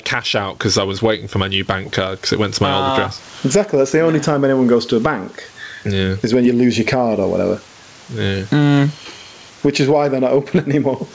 cash out because I was waiting for my new bank card because it went to my old ah. address. Exactly. That's the only time anyone goes to a bank Yeah, is when you lose your card or whatever. yeah. Mm which is why they're not open anymore.